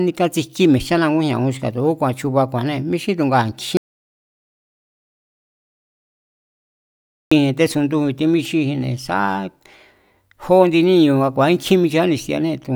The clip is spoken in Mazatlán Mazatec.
kátsijkí mi̱e̱jchána ngújña̱ nguski̱a̱ tu̱úku̱a̱n chuba̱ ku̱a̱nnée̱. Mi chjí tu̱ngaa̱ nkjín kámichiji̱nne̱ sá jó indi níñu̱ nga ku̱a̱jín kjín michia ngá ni̱xtianée̱, tu̱a